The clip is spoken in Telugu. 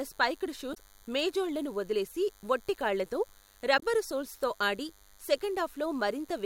స్పైక్డ్ షూస్, మేజోళ్ళను వదిలేసి వట్టి కాళ్ళతో, రబ్బరు సోల్స్తో ఆడి, సెకండాఫ్లో మరింత